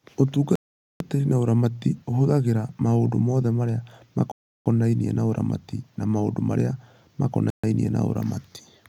Ũtungatĩri wa ũramati ũhũthagĩra maũndũ mothe marĩa makonainie na ũramati na maũndũ marĩa makonainie na ũramati.